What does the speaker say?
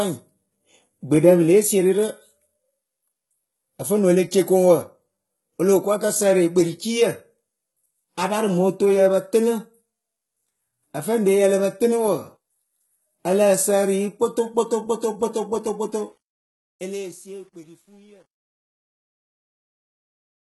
kpɛŋ. Gbeɖǝ pɨ lée sierɨ rɨ ofonuŋ e le ce koŋwǝ o lo ko ǝ kǝ sǝrɨ ekpericiiyǝ aparɨ mɨ otooyǝ ǝ pǝ tɨnɨ e feŋ reyɩ ǝlǝ pǝ tɨnɨ wɔɔ, ǝ lǝ́ǝ sǝǝrɨyɩ kpoto kpoto kpoto kpoto kpoto kpoto. E lée sie ekperifuŋyǝ ǝ fǝŋ fɨ kpericiiwǝ wɔɔ